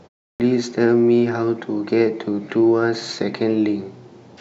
Please Tell Me How to get to Tuas Second LINK